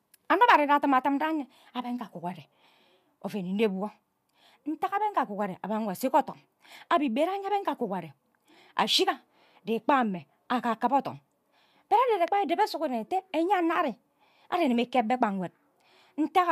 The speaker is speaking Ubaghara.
anno mbe are she adim adim ran ye abe nja akogore oven ineb wo ntak abe nja akugore amang wo ase ge odom anno igbe enwe abe nja akugore ashiga ikpa gha mme agbe akiba odom but ari ire kpa k idem be sughuren atek kana enyano an ari igimi ikeb be kpa nkwe ntak